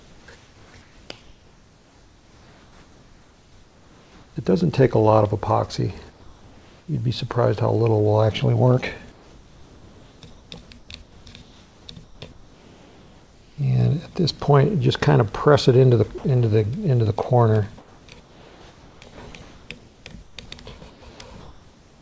It doesn't take a lot of epoxy. You'd be surprised how little will actually work. And at this point, just kind of press it into the into the into the corner.